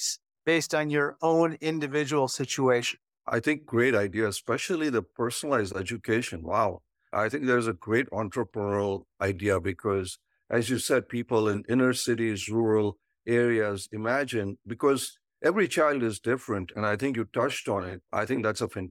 based on your own individual situation. I think great idea, especially the personalized education. Wow. I think there's a great entrepreneurial idea because as you said, people in inner cities, rural areas imagine because every child is different. And I think you touched on it. I think that's a